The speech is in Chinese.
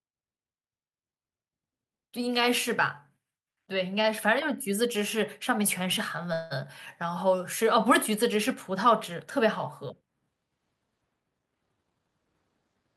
就应该是吧？对，应该是，反正就是橘子汁是上面全是韩文，然后是哦不是橘子汁是葡萄汁，特别好喝。